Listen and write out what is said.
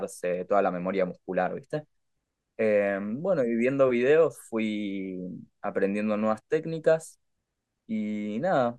toda la memoria muscular, ¿viste? Eh, bueno, y viendo videos fui aprendiendo nuevas técnicas y nada,